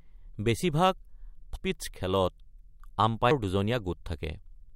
বেছিভাগ ফাষ্টপিটছ খেলত আম্পায়াৰৰ দুজনীয়া গোট থাকে।